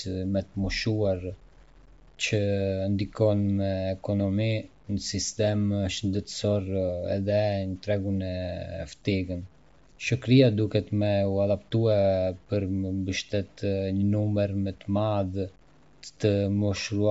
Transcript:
më të moshuar, që ndikon në ekonomi, në sistem shëndetësor edhe në tregun e pftihën. Shoqëria duhet me u adaptue për me mbështetë një numër më të madh të të moshuarve,